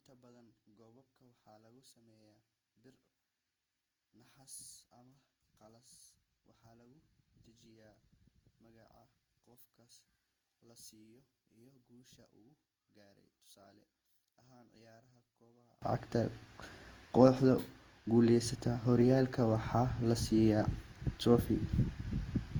Inta badan koobabka waxaa laga sameeyaa bir, naxaas, ama galaas waxaana lagu dhejiyaa magaca qofka la siiyay iyo guusha uu gaaray. Tusaale ahaan, ciyaaraha kubadda cagta, kooxda ku guuleysata horyaalka waxaa la siiyaa trophy